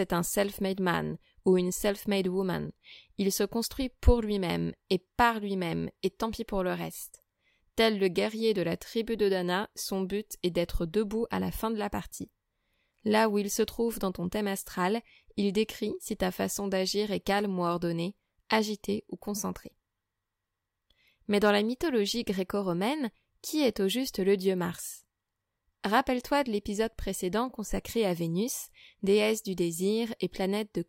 est un self-made man ou une self-made woman. Il se construit pour lui-même et par lui-même et tant pis pour le reste. Tel le guerrier de la tribu de Dana, son but est d'être debout à la fin de la partie. Là où il se trouve dans ton thème astral, il décrit si ta façon d'agir est calme ou ordonnée, agitée ou concentrée mais dans la mythologie gréco-romaine, qui est au juste le dieu Mars Rappelle-toi de l'épisode précédent consacré à Vénus, déesse du désir et planète de